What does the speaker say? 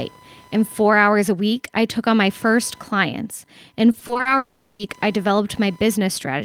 In four hours a week, I took on my first clients. In four hours week, I developed my business